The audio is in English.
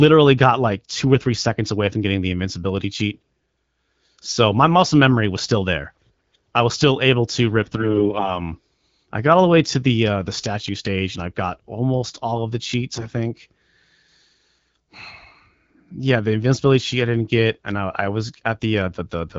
literally got like two or three seconds away from getting the invincibility cheat. So my muscle memory was still there. I was still able to rip through. Um, I got all the way to the uh, the statue stage, and I've got almost all of the cheats. I think yeah, the invincibility she I didn't get, and I, I was at the, uh, the, the the